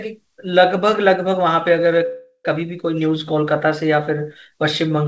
है कि लगभग लगभग वहां पे अगर कभी भी कोई न्यूज कोलकाता से या फिर पश्चिम